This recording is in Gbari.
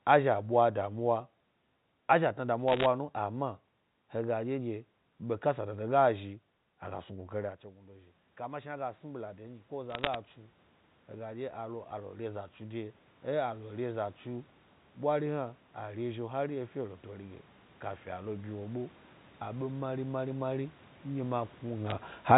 A zhi a ɓwa damuwa, a zhi a dna damuwa ɓwa nu m, asma he ga dye dye ɓe kasa dodo ga zhi, a ga snu kukari a chegnudo zhi kama shna a ga sni ɓila de nyi, ko eza ga tsu he ga ɗye lo a lo re zatsu ɓwari hna a re zhi’o hari efe wo to ri kafi to lo nyi wo ɓo aɓe mari-mari-mari nɗye ma kula har